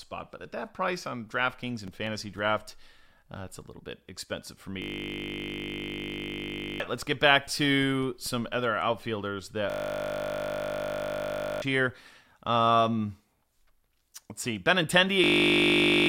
spot. But at that price on DraftKings and Fantasy Draft, uh, it's a little bit expensive for me right, let's get back to some other outfielders that here. Um, let's see. Benintendi